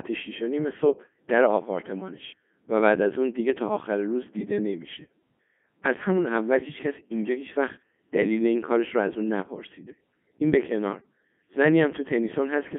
6 و نیم صبح در آپارتمانش و بعد از اون دیگه تا آخر روز دیده نمیشه از همون اول هیچکس اینجا هیچ وقت دلیل این کارش رو از اون نپرسیده این به کنار زنی هم تو تنیسون هست که